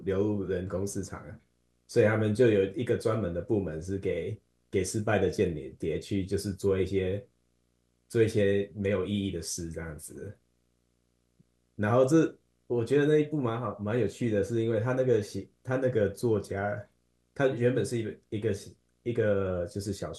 流入人工市场啊，所以他们就有一个专门的部门是给给失败的间谍去，就是做一些做一些没有意义的事这样子。然后这我觉得那一部蛮好蛮有趣的，是因为他那个写他那个作家，他原本是一个一个一个就是小